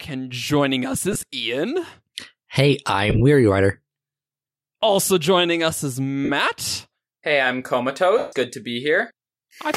and joining us is Ian. Hey, I'm Weary Rider. Also joining us is Matt. Hey, I'm Comatose. Good to be here. I